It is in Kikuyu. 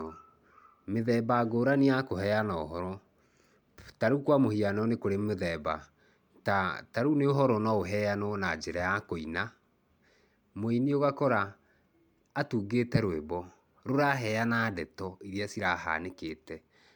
Mĩthemba ngũrani ya kũhana ũhoro. Ta rĩu kwa mũhiano nĩ kũrĩ mĩthemba ta, ta rĩu ũhoro no ũheanwo na njĩra ya kũina. Mũini ũgakora atungĩte rwĩmbo rũraheana ndeto iria cirahanĩkĩte